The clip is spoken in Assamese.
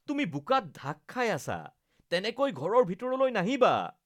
তুমি বোকাত ঢাক খাই আছা। তেনেকৈ ঘৰৰ ভিতৰলৈ নাহিবা।